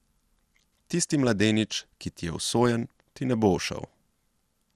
Tisti mladenič, ki ti je usojen, ti ne bo ušel.